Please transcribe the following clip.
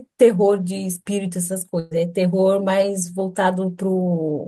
terror de espírito, essas coisas. É terror mais voltado pro